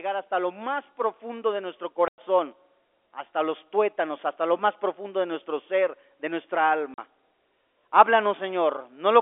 llegar hasta lo más profundo de nuestro corazón, hasta los tuétanos, hasta lo más profundo de nuestro ser, de nuestra alma. Háblanos, Señor, no lo